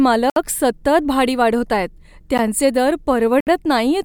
मालक सतत भाडी वाढवतायत, त्यांचे दर परवडत नाहीयेत